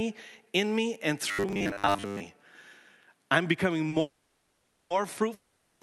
me in me and through me and out of me i'm becoming more fruitful